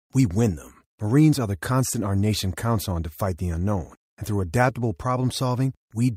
we win them. Marines are the constant our nation counts on to fight the unknown. And through adaptable problem solving, we